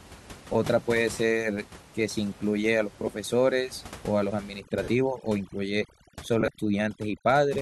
Otra puede ser que se incluye a los profesores o a los administrativos o incluye solo estudiantes y padres.